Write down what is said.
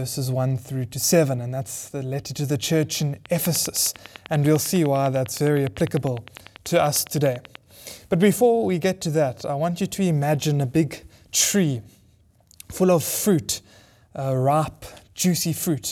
verses 1 through to 7, and that's the letter to the church in Ephesus. And we'll see why that's very applicable to us today. But before we get to that, I want you to imagine a big tree full of fruit, uh, ripe, juicy fruit.